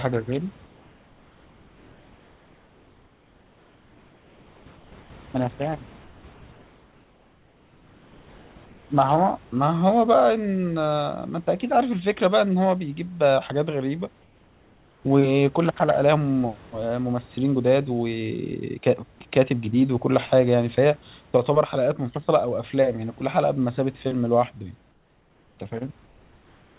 حاجة غير أنا فاهم ما هو ما هو بقى إن آه، ما أنت أكيد عارف الفكرة بقى إن هو بيجيب آه، حاجات غريبة وكل حلقة لها مم- ممثلين جداد وكاتب جديد وكل حاجة يعني فهي تعتبر حلقات منفصلة أو أفلام يعني كل حلقة بمثابة فيلم لوحده يعني أنت فاهم؟